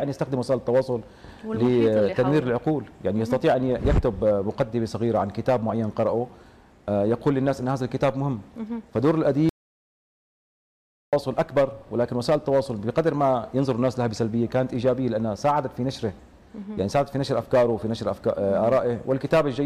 ان يستخدم وسائل التواصل لتنوير العقول يعني يستطيع ان يكتب مقدمه صغيره عن كتاب معين قراه آه، يقول للناس ان هذا الكتاب مهم فدور الاديب التواصل اكبر ولكن وسائل التواصل بقدر ما ينظر الناس لها بسلبيه كانت ايجابيه لانها ساعدت في نشره يعني ساعدت في نشر افكاره وفي نشر أفكار آه، ارائه والكتاب